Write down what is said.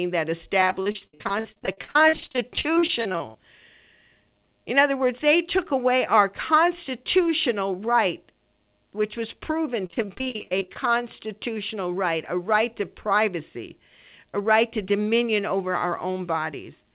that established the, cons- the constitutional. In other words, they took away our constitutional right which was proven to be a constitutional right, a right to privacy, a right to dominion over our own bodies